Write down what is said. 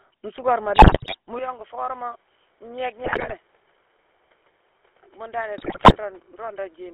Nsuukarma dan mu yongu foo woramaa ngnéégh gnéégani, muune danane iréétane nroog nruu raa njéémi